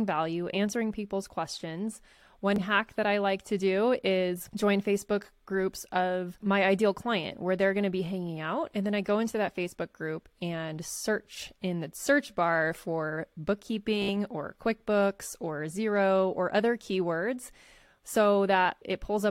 value, answering people's questions, one hack that I like to do is join Facebook groups of my ideal client where they're going to be hanging out. And then I go into that Facebook group and search in the search bar for bookkeeping or QuickBooks or Xero or other keywords so that it pulls up